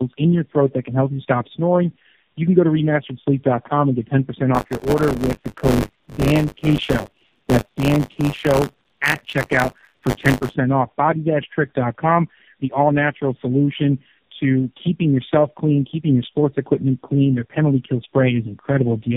in your throat that can help you stop snoring. You can go to remasteredsleep.com and get 10% off your order with the code Dan DANKSHOW. That's Dan DANKSHOW at checkout for 10% off. Body-trick.com, the all-natural solution to keeping yourself clean, keeping your sports equipment clean. Their penalty kill spray is incredible.